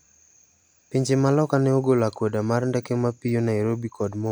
Pinje ma loka ne ogolo akwede mar ndeke mapio Nairobi kod